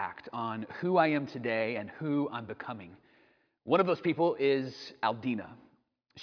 on who I am today and who I'm becoming. One of those people is Aldina.